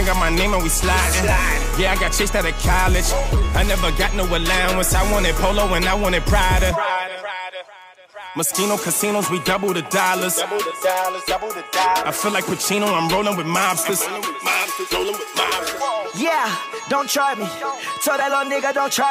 out my name and we sliding. Yeah, I got chased out of college. I never got no allowance. I wanted polo and I wanted Prada. Moschino casinos, we double the dollars. Double the dollars, double the dollars. I feel like Pacino, I'm rolling with mobsters. Rolling with mobsters, rolling with mobsters. Yeah, don't try me. Tell that little nigga don't try